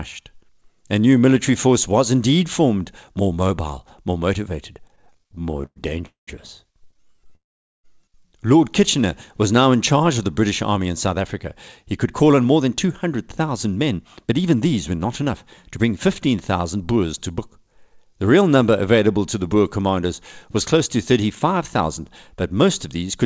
crushed. A new military force was indeed formed, more mobile, more motivated, more dangerous. Lord Kitchener was now in charge of the British Army in South Africa. He could call on more than 200,000 men, but even these were not enough to bring 15,000 Boers to book. The real number available to the Boer commanders was close to 35,000, but most of these could